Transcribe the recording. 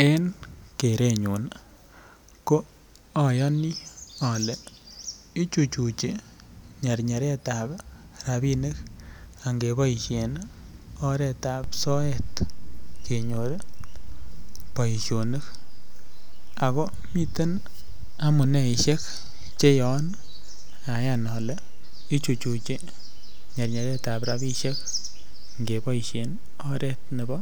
En kerenyun ayani ale ichuchuchi nyernyeretab rabisiek angeboisien oret ab soet kenyor boisinik ako miten amuneisiek Che Yoon Ayan ale ichuchuchi nyernyeretab rabisiek ange boisien oret nebo